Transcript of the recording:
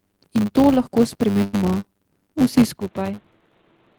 In to lahko spremenimo, vsi skupaj.